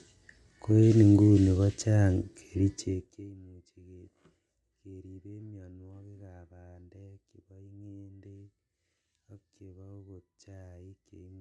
koen inguni kichang kerechek cheimuchi keriben mionywokik ab pandek, chebo ngendek ak chebo chaik cheimuchi